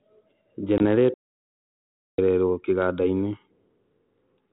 jenereta ĩkuongererwo kĩgandainĩ